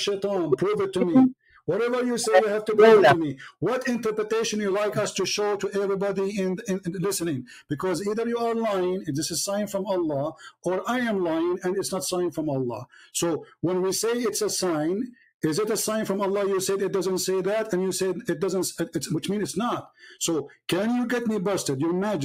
Shaitan? Prove it to me. Whatever you say, you have to prove it to me. What interpretation you like us to show to everybody in, in, in listening? Because either you are lying, this is sign from Allah, or I am lying and it's not sign from Allah. So when we say it's a sign, is it a sign from Allah? You said it doesn't say that, and you said it doesn't, it's, which means it's not. So, can you get me busted, Your Majesty,